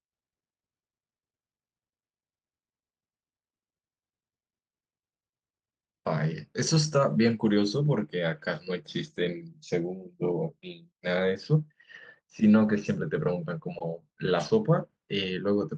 Vaya, Eso está bien curioso porque acá no existen segundo ni nada de eso. sino que siempre te preguntan como la sopa, eh, luego te